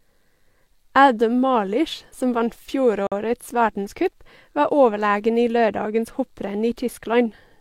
Adam Malysz , som vant fjorårets verdenscup, var overlegen i lørdagens hopprenn i Tyskland.